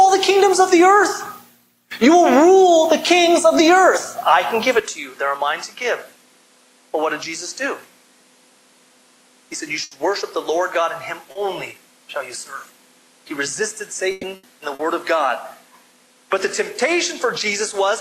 all the kingdoms of the earth. You will rule the kings of the earth. I can give it to you. There are mine to give. But what did Jesus do? He said, You should worship the Lord God and Him only shall you serve. He resisted Satan and the word of God. But the temptation for Jesus was